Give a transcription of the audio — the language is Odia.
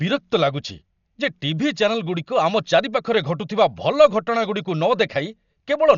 ବିରକ୍ତ ଲାଗୁଛି ଯେ ଟିଭି ଚ୍ୟାନେଲଗୁଡ଼ିକ ଆମ ଚାରିପାଖରେ ଘଟୁଥିବା ଭଲ ଘଟଣାଗୁଡ଼ିକୁ ନ ଦେଖାଇ କେବଳ